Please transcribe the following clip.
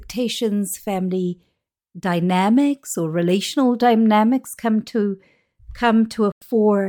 expectations, family dynamics or relational dynamics come to come to a fore